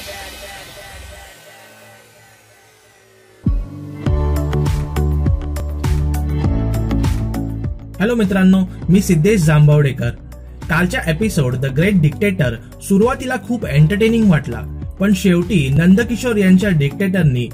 मित्रांनो मी सिद्धेश जांभवडेकर कालच्या episode the great dictator सुरुवातीला खूप एंटरटेनिंग वाटला पण शेवटी नंदकिशोर यांच्या डिक्टेटरनी